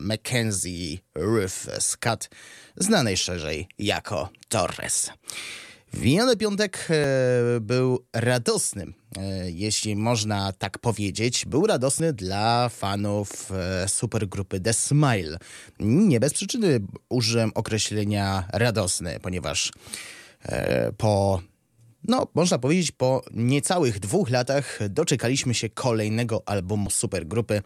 Mackenzie Ruth Scott, znanej szerzej jako Torres. Miniony piątek e, był radosny, e, jeśli można tak powiedzieć. Był radosny dla fanów e, supergrupy The Smile. Nie bez przyczyny użyłem określenia radosny, ponieważ po no, można powiedzieć, po niecałych dwóch latach doczekaliśmy się kolejnego albumu supergrupy